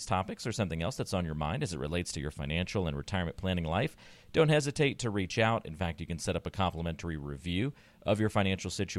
topics or something else that's on your mind as it relates to your financial and retirement planning life, don't hesitate to reach out. In fact, you can set up a complimentary review of your financial